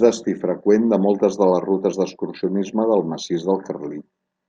destí freqüent de moltes de les rutes d'excursionisme del Massís del Carlit.